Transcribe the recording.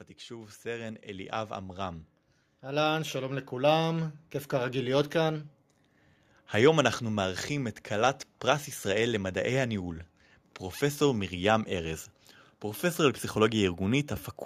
התקשוב, סרן אליאב עמרם. אהלן, שלום לכולם, כיף כרגיל להיות כאן. היום אנחנו מארחים את כלת פרס ישראל למדעי הניהול, פרופסור מרים ארז, פרופסור לפסיכולוגיה ארגונית, הפקולטה